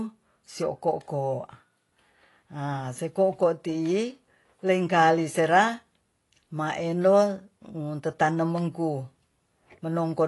sio ko'ko se ko'ko ti lengkali sera maendol tetamonengku